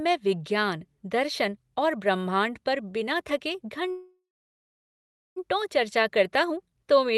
मैं विज्ञान, दर्शन और ब्रह्मांड पर बिना थके घंटों चर्चा करता हूँ तो मेरी